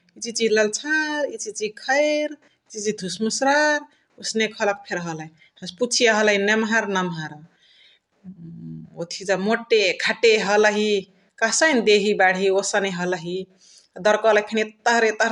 इचिहिची लाल्छर, इचिहिची खैर, इचिहिची धुसमुसरार ओसने खालीक फेनी हलही । हसे पुचिया हलही नेम्हर नम्हर । ओथिजा मोटे घाटे हलही कहसै न देही बाढे ओसने हलही दरुकले फेनी एतहर एतहर